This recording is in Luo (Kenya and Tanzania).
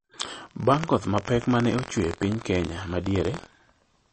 bang’ koth mapek ma ne chwe e piny Kenya ma Diere.